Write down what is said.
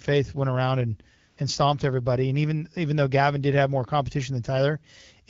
Faith went around and and stomped everybody. And even even though Gavin did have more competition than Tyler,